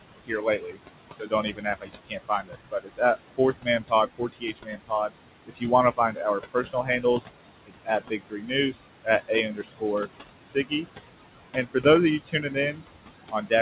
here lately, so don't even act like you can't find us, but it's at Fourth Man Pod, 4TH Man Pod. If you want to find our personal handles, it's at Big Three News, at A underscore Siggy. And for those of you tuning in on Dash